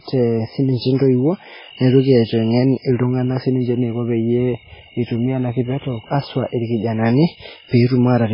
sininje intoiuo naitoki aiteng'en iltung'anak peyie itumia ena kipeto haswa ilkijanani petum ataretie